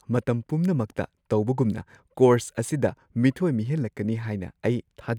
ꯃꯇꯝ ꯄꯨꯝꯅꯃꯛꯇ ꯇꯧꯕꯒꯨꯝꯅ ꯀꯣꯔꯁ ꯑꯁꯤꯗ ꯃꯤꯊꯣꯏ ꯃꯤꯍꯦꯟꯂꯛꯀꯅꯤ ꯍꯥꯏꯅ ꯑꯩ